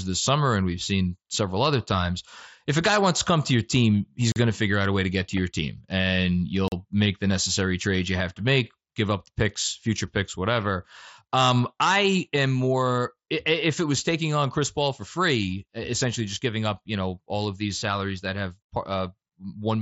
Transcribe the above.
this summer and we've seen several other times, if a guy wants to come to your team, he's going to figure out a way to get to your team and you'll make the necessary trades you have to make, give up the picks, future picks, whatever. Um, I am more if it was taking on Chris Paul for free, essentially just giving up, you know, all of these salaries that have uh, one